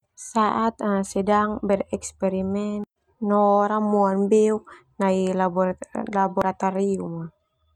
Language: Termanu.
Saat ah sedang bereksperimen no ramuan beuk nai laborat- laboratorium ah.